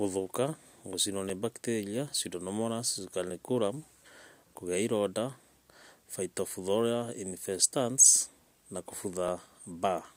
Gũthũka, gũcinwo nĩ bakteria(pseudomonas scalancearum),kũgĩa ironda(phytophthorainfestans) na kũbutha (BER)